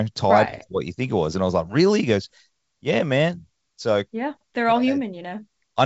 tied right. what you think it was." And I was like, "Really?" He goes, "Yeah, man." So yeah, they're all human, you know. I